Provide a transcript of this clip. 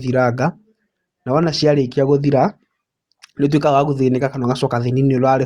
ciagũthiranga, na wona ciarĩkia gũthira, nĩ ũtwĩkaga wa gũthĩnĩka kana ũgacoka thĩĩna-inĩ ũria warĩ